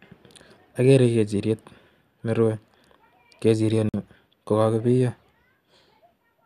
Akere kechiryet nerue kechiryani ko kakopiyio